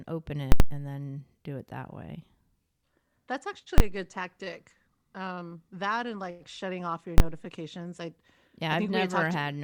open it and then do it that way. That's actually a good tactic. Um, that and like shutting off your notifications. I Yeah, I I've had never had